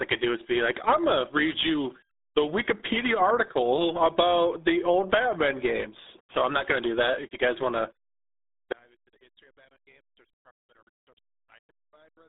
I could do is be like, I'm gonna read you the Wikipedia article about the old Batman games. So I'm not gonna do that. If you guys want to dive into the history of Batman games, there's probably better resources than I can provide right